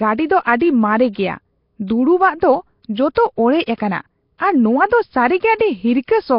ᱜᱟᱹᱰᱤ ᱫᱚ ᱟᱹᱰᱤ ᱢᱟᱨᱮ ᱜᱮᱭᱟ ᱾ ᱫᱩᱲᱩᱵᱼᱟᱜ ᱫᱚ ᱡᱚᱛᱚ ᱚᱲᱮᱡ ᱟᱠᱟᱱᱟ ᱟᱨ ᱱᱚᱣᱟ ᱫᱚ ᱥᱟᱹᱨᱤᱜᱮ ᱟᱹᱰᱤ ᱦᱤᱨᱠᱷᱟᱹ ᱥᱚ